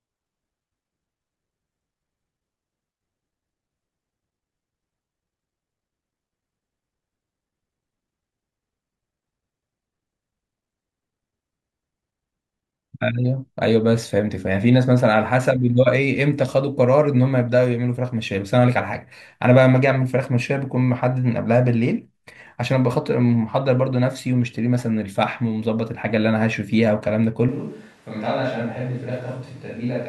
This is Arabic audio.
ايوه ايوه بس فهمت فهمت. يعني في ناس مثلا على حسب اللي هو ايه امتى خدوا قرار ان هم يبداوا يعملوا فراخ مشويه بس انا اقول لك على حاجه انا بقى لما اجي اعمل فراخ مشويه بكون محدد من قبلها بالليل عشان ابقى خاطر محضر برضو نفسي ومشتري مثلا الفحم ومظبط الحاجه اللي انا هشوي فيها والكلام ده كله فمتعود عشان انا بحب الفراخ تاخد في التتبيله